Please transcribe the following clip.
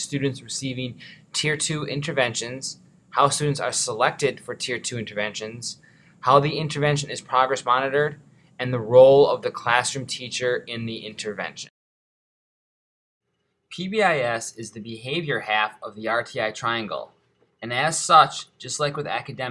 students receiving Tier 2 interventions, how students are selected for Tier 2 interventions, how the intervention is progress monitored, and the role of the classroom teacher in the intervention. PBIS is the behavior half of the RTI triangle, and as such, just like with academics,